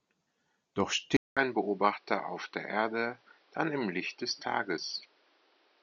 Doch steht ein Beobachter auf der Erde dann im Licht des Tages.